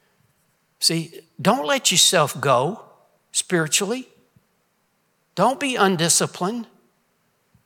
See, don't let yourself go spiritually. Don't be undisciplined.